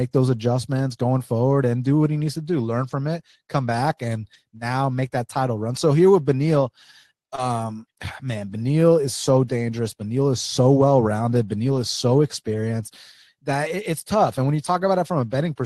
those adjustments going forward and do what he needs to do? Learn from it, come back, and now make that title run. So here with Beneil, um, man, Beneil is so dangerous. Beneil is so well rounded. Beneil is so experienced that it, it's tough. And when you talk about it from a betting